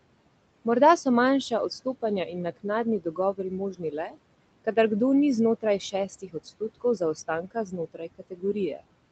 Morda so manjša odstopanja in naknadni dogovori možni le, kadar kdo ni znotraj šestih odstotkov zaostanka znotraj kategorije.